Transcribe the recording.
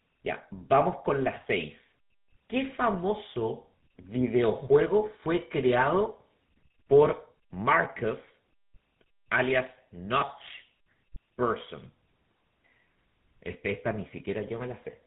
Ya. Vamos con la 6. ¿Qué famoso videojuego fue creado por Marcus, alias Notch Person? Espe- Esta ni siquiera yo me la sé.